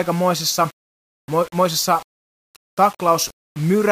aikamoisessa mo, moisessa taklaus myräkässä,